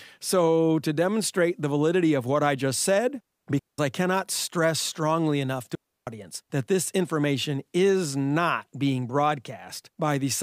So, to demonstrate the validity of what I just said, because I cannot stress strongly enough to audience that this information is not being broadcast by the